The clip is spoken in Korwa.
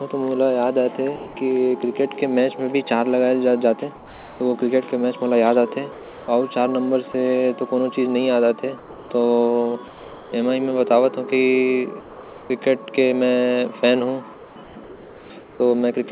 तो मोके क्रिकेट याद आ जाएल। काबर की क्रिकेटे म चौका लगेल जेकर चार रन मिलेल। अउ कुछ तो संख्या चार से मोके नही